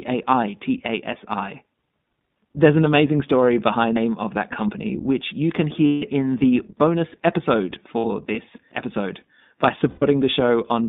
A I T A S I. There's an amazing story behind name of that company, which you can hear in the bonus episode for this episode by supporting the show on